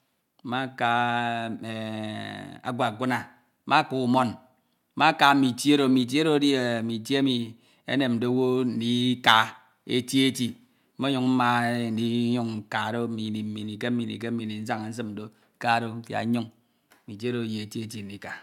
meka Akuakuna, meka Umon, meka mme itie oro, itie oro edi, itie emi enamde owu ndika, eti eti, monyuñ mma ndika do ke mme ini ke mme ini nsaña nsim do. Nka fo mfiak nnyuñ, mme itie oro eye eti eti ndika